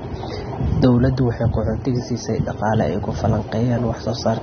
Dawladdu waxay qaxootiga siisay dhaqaale ay ku falanqeeyaan wax soo saarka